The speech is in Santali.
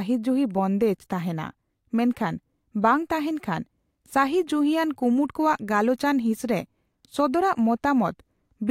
ᱥᱟᱹᱦᱤᱡᱩᱦᱤ ᱵᱚᱱᱫᱮᱡᱽ ᱛᱟᱦᱮᱸᱱᱟ, ᱢᱮᱱᱠᱷᱟᱱ ᱵᱟᱝ ᱛᱟᱦᱮᱸᱱ ᱠᱷᱟᱱ, ᱥᱟᱹᱦᱤᱡᱩᱦᱤᱭᱟᱱ ᱠᱩᱢᱩᱴ ᱠᱚᱣᱟᱜ ᱜᱟᱞᱚᱪᱟᱱ ᱦᱤᱸᱥ ᱨᱮ ᱥᱚᱫᱚᱨᱟᱜ ᱢᱚᱛᱟᱢᱚᱛ